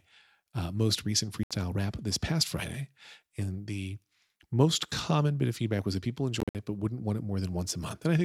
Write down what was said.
uh, most recent freestyle rap this past Friday, and the most common bit of feedback was that people enjoyed it but wouldn't want it more than once a month. And I think